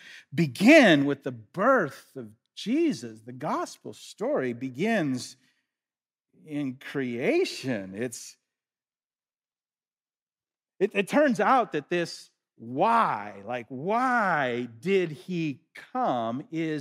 begin with the birth of Jesus. The gospel story begins in creation. It's it, it, turns out that this why, like why did he come, is